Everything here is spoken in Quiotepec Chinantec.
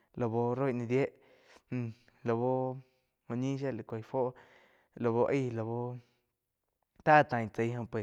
lau rói ná dié laú óh ñi shía la cúo fuo lau aíh lau tá tain tsai jo pues